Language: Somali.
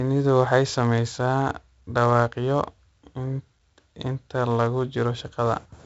Shinnidu waxay samaysaa dhawaaqyo inta lagu jiro shaqada.